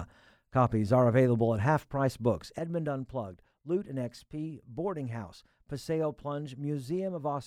Copies are available at Half Price Books, Edmond Unplugged, Loot and XP, Boarding House, Paseo Plunge, Museum of